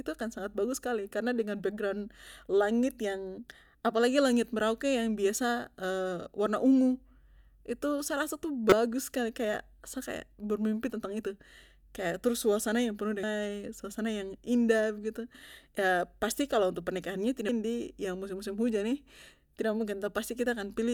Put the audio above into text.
bagus skali karna dengan background langit yang apalagi lagi merauke yang biasa warna ungu itu sa rasa bagus skali kaya sa kaya bermimpi tentang itu trus suasana yang penuh dengan damai suasana yang indah begitu yah pasti kalo untuk pernikahannya pasti tidak bikin di musim musim hujan toh pasti kita akan pilih